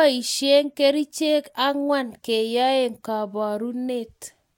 Kipoishe kerchek ang'wan kenyai kaparunet